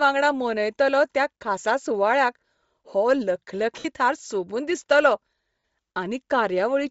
वांगडा मनयतलो त्या खासा सुवाळ्याक हो लखलखीत हार सोबून दिसतलो, आनी कार्यावळीची